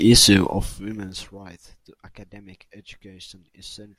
issue of women's right to academic education is central